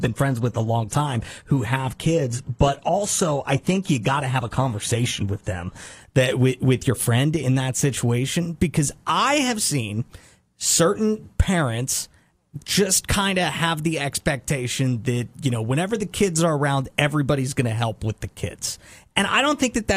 been friends with a long time who have kids, but also I think you got to have a conversation with them that with, with your friend in that situation because I have seen certain parents just kind of have the expectation that you know whenever the kids are around everybody's going to help with the kids and I don't think that that's